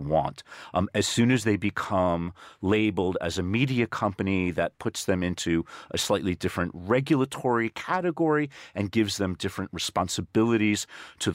want. Um, as soon as they become labeled as a media company, that puts them into a slightly different regulatory category and gives them different responsibilities to